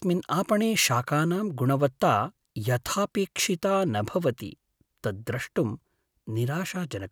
तस्मिन् आपणे शाकानां गुणवत्ता यथापेक्षिता न भवति, तत् द्रष्टुं निराशाजनकं